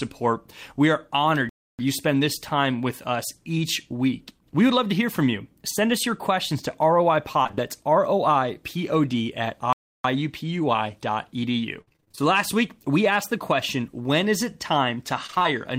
support. We are honored you spend this time with us each week. We would love to hear from you. Send us your questions to ROIPod, that's R O I P O D at IUPUI.edu. So last week, we asked the question when is it time to hire a